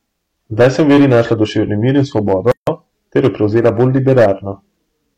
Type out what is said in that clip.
Zdaj sem v veri našla duševni mir in svobodo ter jo prevzela bolj liberalno.